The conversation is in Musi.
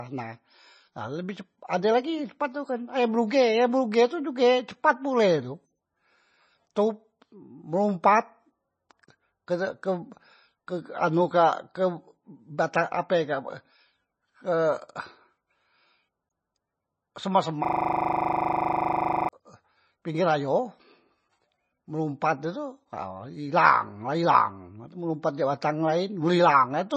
nah, nah lebih cep adelagi cepat tu kan ayam bruge ayam bruge tu juge cepat pule tu, tup melumpat ke ke ke anu kak, ke batang ape kak e semak- semak pengger ayo melompat he tu ha ilang la ilang, melumpat jak batang laen ilang, na